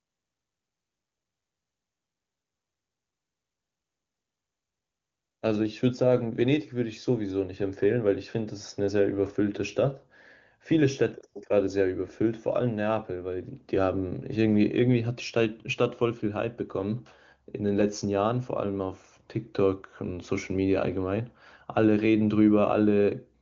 Also ich würde sagen, Venedig würde ich sowieso nicht empfehlen, weil ich finde, das ist eine sehr überfüllte Stadt. Viele Städte sind gerade sehr überfüllt, vor allem Neapel, weil die haben irgendwie, irgendwie hat die Stadt, Stadt voll viel Hype bekommen in den letzten Jahren, vor allem auf TikTok und Social Media allgemein. Alle reden drüber, alle